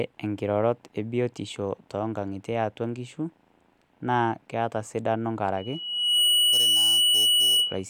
enkirorot e biotisho too inkang'itie e atua inkishu , naa keata sidano enkaraki Kore naa peepuo